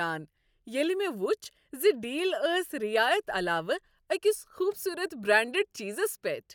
جان ییٚلہ مےٚ ؤچھ ز ڈیل ٲس رعایت علاوٕ أکس خوبصورت، برانڈڈ چیزس پیٹھ۔